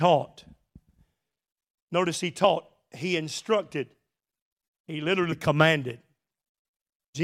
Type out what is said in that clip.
taught. Notice he taught, he instructed, he literally commanded.